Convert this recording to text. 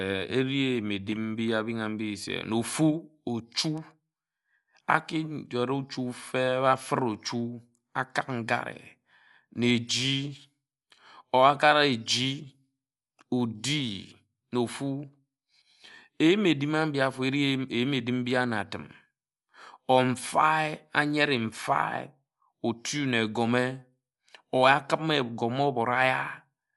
ebi eyim edim mbi abinā mbing se na ofu ochu aki njore ochu feb afid ochu akāk ngare na ejhi or okare ejhi odi na ofu eyim edim ábi afor ari eyim edim eri na atim or mfae ayere mfae ōtu na egome or